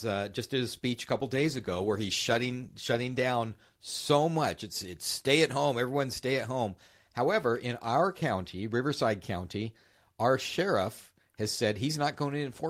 uh, just did a speech a couple days ago where he's shutting shutting down so much. It's it's stay at home. Everyone stay at home. However, in our county, Riverside County, our sheriff has said he's not going to enforce